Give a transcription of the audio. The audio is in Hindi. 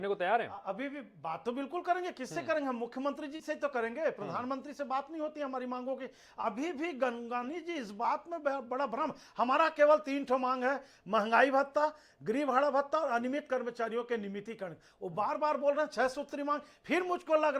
को तैयार हैं अभी भी बात तो बिल्कुल करेंगे किससे हम्म। करेंगे हम मुख्यमंत्री जी से तो करेंगे हम्म। प्रधानमंत्री से बात नहीं होती हमारी मांगों की अभी भी गंगानी जी इस बात में बड़ा भ्रम हमारा केवल तीन ठो मांग है महंगाई भत्ता गृह भाड़ा भत्ता और अनियमित कर्मचारियों के निमितीकरण वो बार बार बोल रहे हैं छह सूत्री मांग फिर मुझको लग